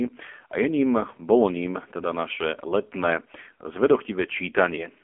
a je ním, bolo ním teda naše letné zvedochtivé čítanie,